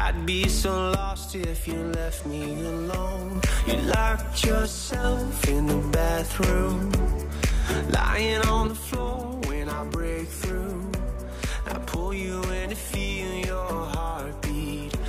I'd be so lost if you left me alone. You locked yourself in the bathroom, lying on the floor when I break through. I pull you in to feel your heartbeat.